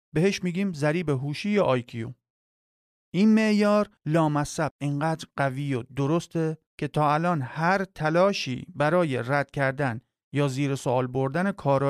بهش میگیم ضریب هوشی یا آیکیو. این معیار لامصب اینقدر قوی و درسته که تا الان هر تلاشی برای رد کردن یا زیر سوال بردن